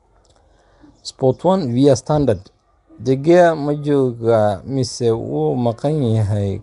(Sport 1, via Standard) De Gea ma joogaa mise wuu maqan yahay